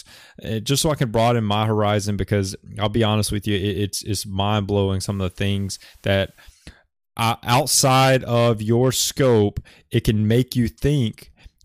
uh, just so I can broaden my horizon because I'll be honest with you, it, it's, it's mind blowing some of the things that outside of your scope, it can make you think